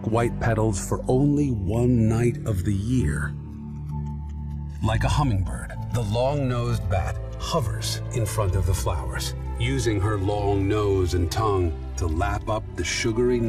milk-white petals for only one night of the year. Like a hummingbird, the long-nosed bat hovers in front of the flowers, using her long nose and tongue to lap up the sugary